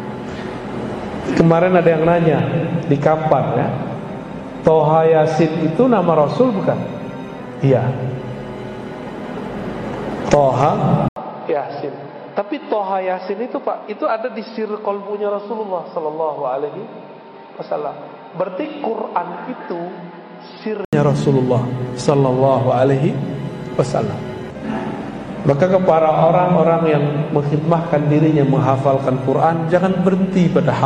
Kemarin ada yang nanya di Kampar ya. Toha Yasin itu nama Rasul bukan? Iya. Toha Yasin. Tapi Toha Yasin itu Pak, itu ada di sir kolbunya Rasulullah Sallallahu Alaihi Wasallam. Berarti Quran itu sirnya Rasulullah Sallallahu Alaihi Wasallam. Maka kepada orang-orang yang menghidmahkan dirinya menghafalkan Quran, jangan berhenti pada